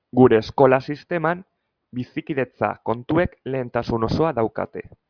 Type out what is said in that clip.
Gure eskola sisteman bizikidetza kontuek lehentasun osoa daukate.